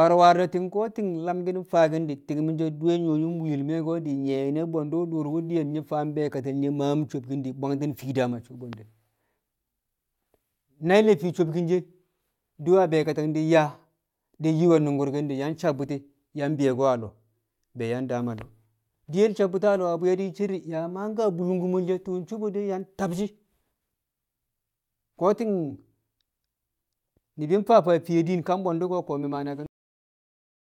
war war de̱ ti̱ng ko̱ ti̱ng lamki̱n faaki̱n di̱ ti̱ng mi̱ so̱ di̱ we̱ nyu̱wo̱n mwi̱ye̱l me̱ di̱ nyi̱ye̱ nyine bwe̱ndu̱ duruum di̱yen nyi̱ faam be̱e̱kati̱ng le̱ nye̱ maam sobkin di̱ bwangmi̱n fii daam suu bwe̱ndu̱ nai̱ le̱ fii sobkin she̱ di̱ wa beekating di̱ yaa di̱ yi we̱ nu̱ngku̱rki̱n di̱ sabbu̱ti̱ yang bi̱yo̱ko̱ a lo̱o̱ be yang daam lo̱o̱, diyel sabbu̱ti̱ lo̱o̱ bwi̱ye̱ yang cere yaa maa ka bulung kumol she̱ tu̱u̱ sob bo de̱ yang tabshi̱ ko̱ ti̱ng ni̱bi̱ faa faa fiye din ka bwe̱ndu̱ ko̱ mi̱ maa naki̱n